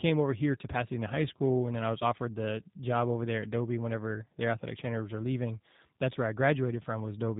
came over here to Pasadena High School, and then I was offered the job over there at Dobie whenever their athletic trainers were leaving. That's where I graduated from was Dobie,